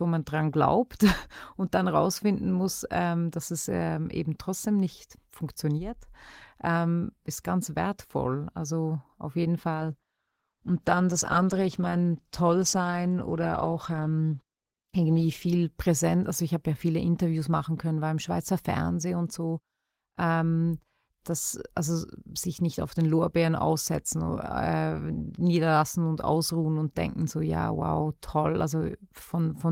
wo man dran glaubt und dann rausfinden muss, ähm, dass es ähm, eben trotzdem nicht funktioniert, ähm, ist ganz wertvoll. Also auf jeden Fall. Und dann das andere, ich meine, toll sein oder auch ähm, irgendwie viel präsent. Also ich habe ja viele Interviews machen können, war im Schweizer Fernsehen und so. Ähm, das, also sich nicht auf den Lorbeeren aussetzen, äh, niederlassen und ausruhen und denken so, ja, wow, toll, also von, von